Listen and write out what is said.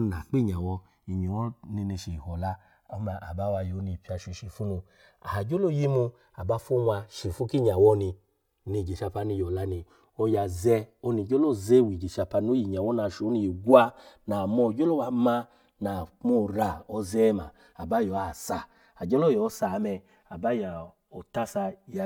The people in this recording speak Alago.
na kpi inyawo, yi inyawo neneshi hola ome aba wa yoni pyoshu shifu nu, aha gyolo yimu aba fo onwa shifu ki inyawo oni, ni igyishapa ani yola ni, oya za, oni gyelo ze wi igyishapa no yi inyo na asho yigwa na agyolo wa ma na amo ra oze ma, aba yo asa, agyelo yosa me, aba ya otasa